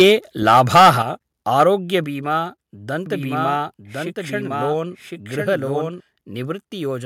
लाभाः आरोग्यबीमा दन्तबीमा शिक्षणलोन्‌ गृहलोन्‌ निवृत्तियोजना